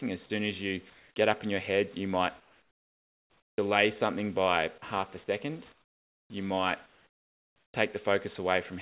as soon as you get up in your head, you might delay something by half a second. You might take the focus away from